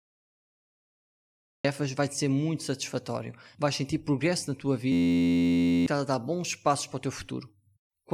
tarefas vai-te ser muito satisfatório. Vais sentir progresso na tua vida estás a dar bons passos para o teu futuro.